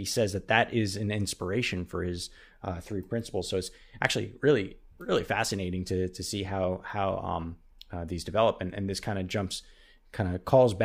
says that that is an inspiration for his uh, three principles. So it's actually really, really fascinating to, to see how, how um, these develop. And, and this kind of jumps kind of calls